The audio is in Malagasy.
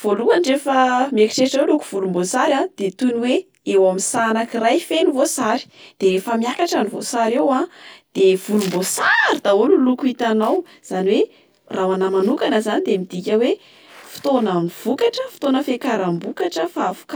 voalohany rehefa mieritreritra hoe loko volombôsary dia toa hoe eo amin'ny saha anakiray feno voasary. De rehefa miakatra ny voasary eo a, de volomboasary daoly ny loko itanao. Izany hoe raha ho anà manokana izany de midika hoe fotoanan'ny vokatra- fotoanan'ny fiakaram-bokatra- fahavokarana